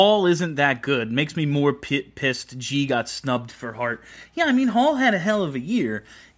Hall isn't that good. Makes me more p- pissed G got snubbed for Hart. Yeah, I mean, Hall had a hell of a year.